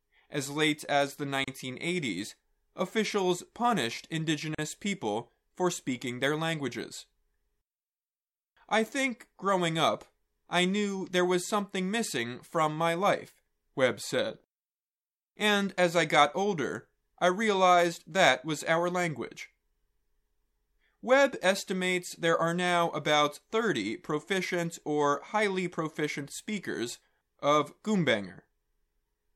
As late as the 1980s, officials punished indigenous people for speaking their languages. I think, growing up, I knew there was something missing from my life, Webb said. And as I got older, I realized that was our language. Webb estimates there are now about 30 proficient or highly proficient speakers of Gumbaynggirr.